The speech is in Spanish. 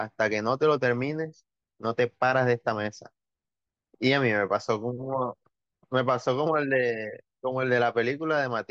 Hasta que no te lo termines, no te paras de esta mesa. Y a mí me pasó como, me pasó como el de, como el de la película de